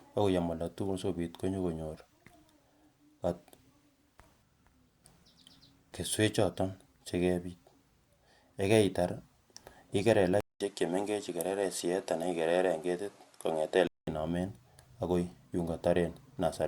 kobokoyom oldotukul asikobit konyokonyor keswek choton chekebiit. Yekeitar ih ikerer lainisiek chemengech ikereren siyet anan ikereren ketit kongeten olekenomen akoi yunkotoren nasaret